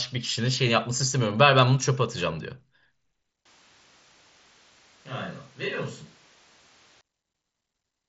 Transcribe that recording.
aşık bir kişinin şey yapmasını istemiyorum. Ver ben bunu çöpe atacağım diyor. Aynen. Veriyor musun?